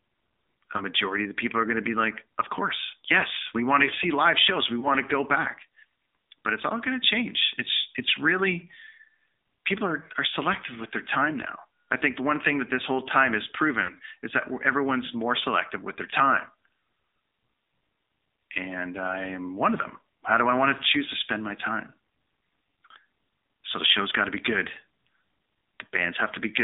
A majority of the people are going to be like, Of course, yes, we want to see live shows. We want to go back. But it's all going to change. It's, it's really, people are, are selective with their time now. I think the one thing that this whole time has proven is that everyone's more selective with their time. And I am one of them. How do I want to choose to spend my time? So the show's got to be good. The bands have to be